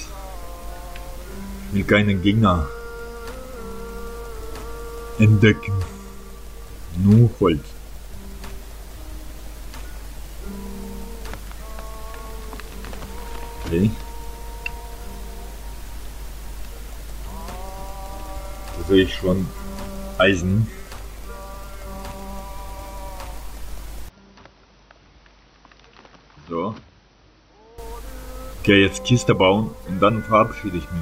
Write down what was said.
Ich will keinen Gegner entdecken. Nur Holz. Okay. Da sehe ich schon Eisen. So gehe jetzt Kiste bauen und dann verabschiede ich mich